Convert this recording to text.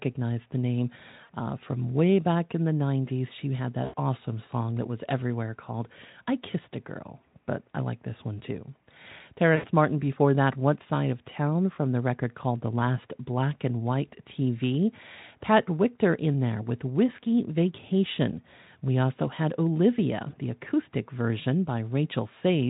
recognize the name uh, from way back in the 90s. She had that awesome song that was everywhere called I Kissed a Girl but I like this one too. Terrence Martin before that, What Side of Town from the record called The Last Black and White TV. Pat Wictor in there with Whiskey Vacation. We also had Olivia, the acoustic version by Rachel Sage,